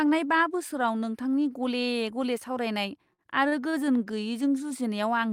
थांनाय बा बोसोराव नोंथांनि गले गले सावरायनाय आरो गोजोन गैयैजों जुजिनायाव आं